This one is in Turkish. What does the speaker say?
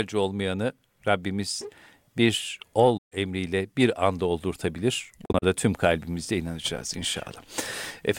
olmayanı Rabbimiz bir ol emriyle bir anda oldurtabilir. Buna da tüm kalbimizle inanacağız inşallah. Efendim